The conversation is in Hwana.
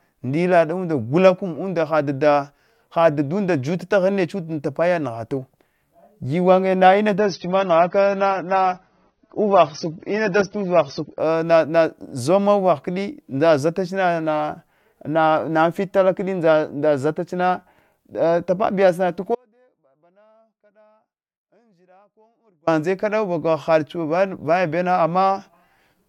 ndila unda gula unda hadada hadanda juta ta ghan neche ytapb yak nghatu giwanye na ina dazeh ma nghakana nana nana ina dizt uvah nana zani uvah uvah sukutum ina nazata uvah nana nana dzom dzoma uvah kdi ndza zatach na anfit tala kd ndzaa zatach na tapa yada samatu ko argwandze kdudan bagwa hahadach vaya beuns ama